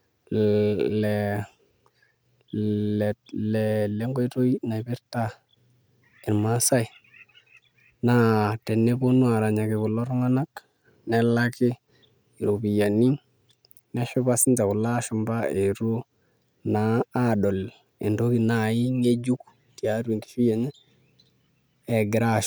ilenkoitoi naipirta irmaasai naa teneponu aaranyaki kulo tung'anak nelaki iropiyiani neshipa siinche kulo ashumba eetuo naa aadol entoki naai ng'ejuk tiatua enkishui enye egira